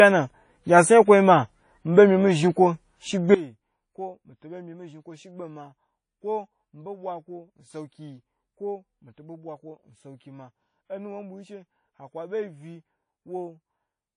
pya na, nyasna kwo yin ma mi bo mi miyi zhin kwo shigbe kwo mito mi myi zhin kwo shigba ma, kwo mi bo bwa nsowoki yi kwo mi to bo bwa kwo n sowoki yi ma, onu bugyi che haka abeyi vi wo.